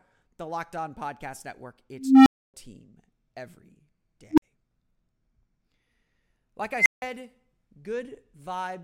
the Locked On Podcast Network. It's team every day. Like I said, good vibes